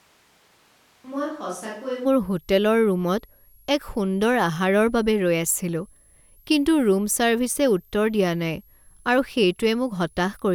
মই সঁচাকৈয়ে মোৰ হোটেলৰ ৰূমত এক সুন্দৰ আহাৰৰ বাবে ৰৈ আছিলো, কিন্তু ৰূম ছাৰ্ভিছে উত্তৰ দিয়া নাই আৰু সেইটোৱে মোক হতাশ